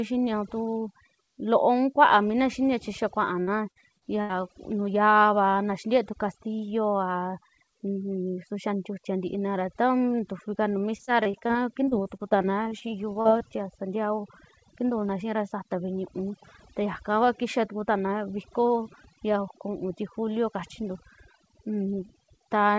xiini aa tuu loo un kuaa mina xiini chi xaa kuaan nuju xiiava, na xintiee tu castillova un su xaa nintutia ntiinara, tau ntufi ka nuu misa ra ika kintuu tukutana xii yiuvao tie santiago, kintunaa xiira sataa ve'e ñu'u, ta yakakua kixaa tukutana vikoo ya oko u'un ti julio kachintu, un ta